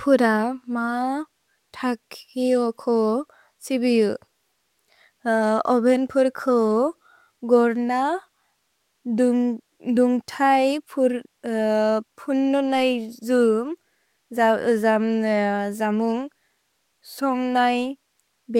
मा थकिओको त्सेबियु। ओवेन्पुर को गोर्न दुन्ग्तैपुर् पुनुनै द्जुम् जमुन्ग् सोम्नै